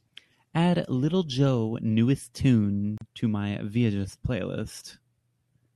Add little joe newest tune to my viajes playlist